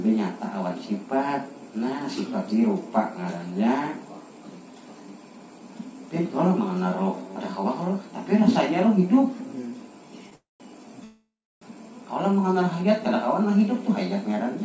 dia nyata awal nah, sifat nah ini rupa ngarannya tapi kalau mengenal roh ada kawan roh tapi rasanya roh hidup kalau mengenal hayat ada kawan nah hidup tuh hayat ngarannya